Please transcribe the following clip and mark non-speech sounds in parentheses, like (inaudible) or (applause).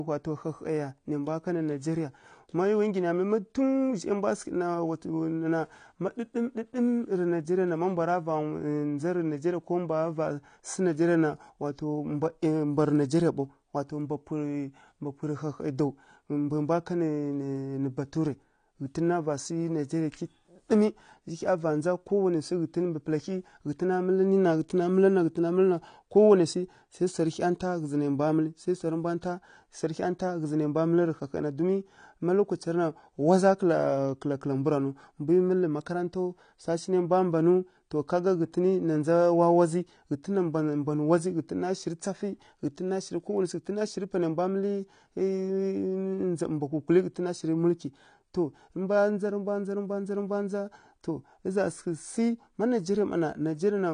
wato hahai ya, nai mbwa kanǝ nigeria. Mariya nggyi na má tun zhai mbwa sǝghǝ ɗana ma ɗǝɗǝm-ɗǝɗǝm rǝ nigeria na, má mbwara va ndzarǝ nigeria na ko mbwara va sǝ nigeria na, wato mbwarǝ nigeria ɓaw, wato mbwa pughǝ mbwa pughǝrǝ hahai daw. Mbwai mbwa kanǝ nǝ baturai, ghǝtǝn ra va sǝ nigeria ki ɗǝɗǝmi, rǝ hya va ndza kowanai swi mbǝ pǝla hyi, ghǝtǝna mǝlǝ nina, ghǝtǝna mǝlǝ nina, ghǝtǝna mǝlǝ nina kowanai swi, swai swarǝ hya nta ghǝzǝ nai mbwa mǝlǝ, swarǝ mbwa nta swarǝ hya nta ghǝzǝ nai mbwa mǝlǝ rǝ hahai na don má lokacara na, waza kǝla kǝla kǝla mbu ra naw, mbwi mǝlǝ makarantaw, swa shi nai mbwa mbanu to ká gani ghǝtǝnǝ na ndza wawazǝ, ghǝtǝn na mban-mban wazǝ, ghǝtǝn na shirǝ tsafǝ, ghǝtǝn na shirǝ kuwani, ghǝtǝn na shirǝ panai mbwa mǝlǝ (hesitation) ndza mbwa kukulǝ. ghǝtǝn na shirǝ mulki to mbwa ndza rǝ mbwa ndza, rǝ mbwa ndza to rǝ za sǝghǝ sǝ, má nigeria mma na, nigeria mma na,